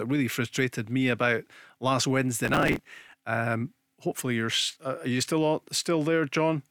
that really frustrated me about last Wednesday night. Um, hopefully you're uh, are you still still there, John?